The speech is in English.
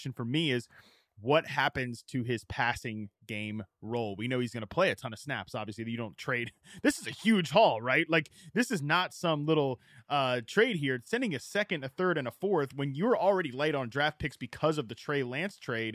for me is what happens to his passing game role. We know he's going to play a ton of snaps. Obviously, you don't trade. This is a huge haul, right? Like this is not some little uh, trade here. sending a second, a third, and a fourth when you're already late on draft picks because of the Trey Lance trade.